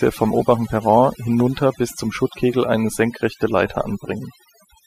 er vom oberen Perron hinunter bis zum Schuttkegel eine senkrechte Leiter anbringen.